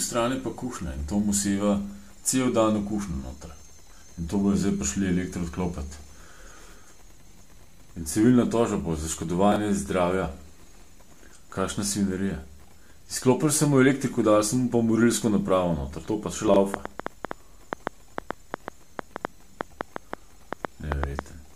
strani pa kušnja. In to mu seva cel dan v kušnju noter. In to bojo zdaj prišli elektro odklopati. In civilna toža bo zaškodovanje zdravja. Kakšna svinerija. Izklopil sem mu elektriko, dal sem mu pa morilsko napravo noter. To pa še laufa.